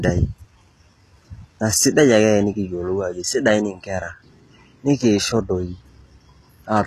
sidai na sidai ake tenikiyuolou ajo kisidan inkera nikisho doi